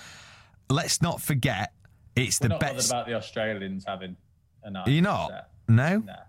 let's not forget it's We're the not best about the Australians having a nice You're not? set. No? Nah.